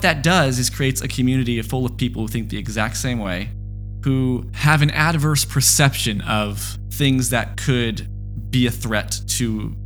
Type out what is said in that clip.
that does is creates a community full of people who think the exact same way, who have an adverse perception of things that could be a threat to